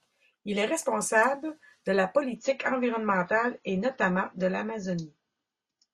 Il est responsable de le la politique environnementale et notamment de l'Amazonie.